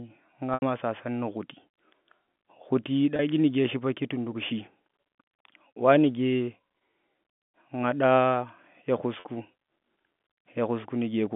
nga sasan nu khuti, khuti dya dyine shipaki ku nduk shi, wa nuke nga ɗa ye khusku, ye khusku nuke ye khusku nuke